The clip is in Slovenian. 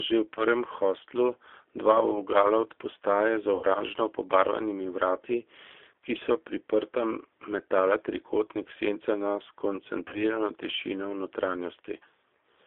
že v prvem hostlu, dva vogala od postaje, za oranžno pobarvanimi vrati, ki so priprta metala trikotnik sence na skoncentrirano tišino v notranjosti.